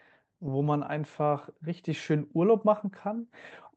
wo man einfach richtig schön Urlaub machen kann,